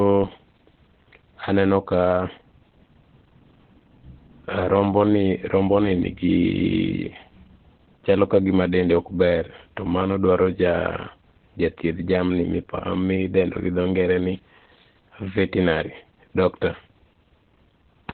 ane no ka, rombo ni nigi , chalo kagima dende ok ber to mano dwaro jathiedh jamni midendo gi dho ngere ni vertinary doctor.